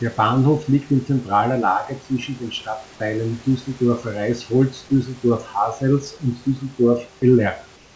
Der Bahnhof liegt in zentraler Lage zwischen den Stadtteilen Düsseldorf-Reisholz, Düsseldorf-Hassels und Düsseldorf-Eller.